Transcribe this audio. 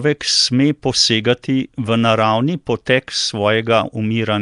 sme posegati v naravni potek svojega umiranja?